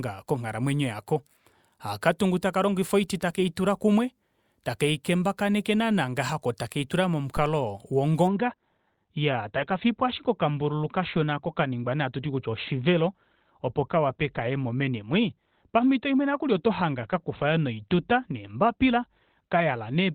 konghalamwenyo yako ohakatungu taka longifa oiti takeitula kumwe, take ikembakaneke naana ngaha, koo take itula momukalo wongonga iyaa taka fiyiipo ashike okambululu kashona oko kaningwa kashona hatuti kutya oshivelo opo kawape kayemo meni mwii pamitoimwe nokuli oto hange kakufa yoo nokuli noituta neembapila kayala nee